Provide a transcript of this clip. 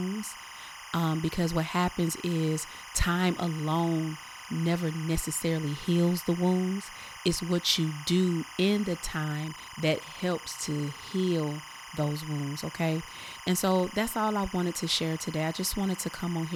wounds um, because what happens is time alone never necessarily heals the wounds. It's what you do in the time that helps to heal those wounds, okay? And so that's all I wanted to share today. I just wanted to come on here